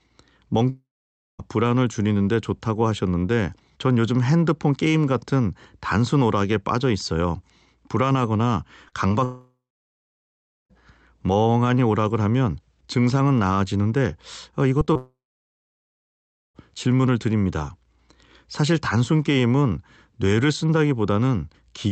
멍 불안을 줄이는데 좋다고 하셨는데 전 요즘 핸드폰 게임 같은 단순 오락에 빠져 있어요. 불안하거나 강박적인 멍하니 오락을 하면 증상은 나아지는데 어, 이것도 질문을 드립니다. 사실 단순 게임은 뇌를 쓴다기보다는